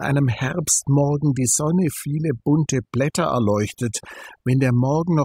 einem Herbstmorgen die Sonne viele bunte Blätter erleuchtet, wenn der Morgen noch